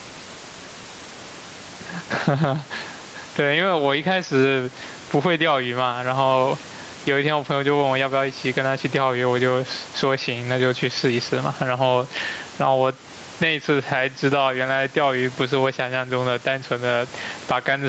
对，因为我一开始不会钓鱼嘛，然后有一天我朋友就问我要不要一起跟他去钓鱼，我就说行，那就去试一试嘛。然后，然后我那一次才知道，原来钓鱼不是我想象中的单纯的把杆子